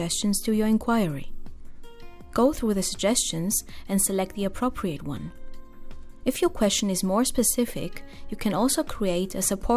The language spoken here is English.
suggestions to your inquiry. Go through the suggestions and select the appropriate one. If your question is more specific, you can also create a support